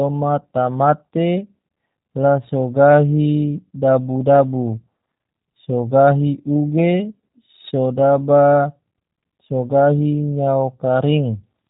coma tomate la so gahi dabu-dabu, so gahi uge sedaba so gahi nyao karing.